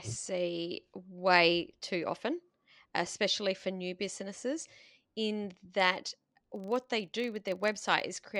see way too often, especially for new businesses, in that what they do with their website is create